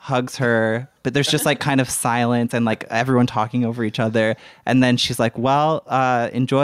hugs her, but there's just like kind of silence and like everyone talking over each other. And then she's like, "Well, uh, enjoy